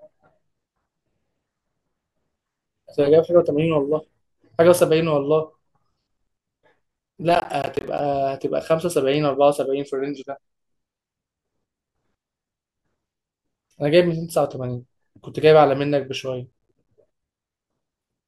هتبقى جايب حاجه و80 والله حاجه و70 والله لا هتبقى هتبقى 75 74 في الرينج انا جايب 289 كنت جايب اعلى منك بشويه